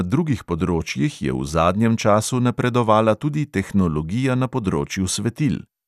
na drugih področjih je v zadnjem času napredovala tudi tehnologija na področju svetil.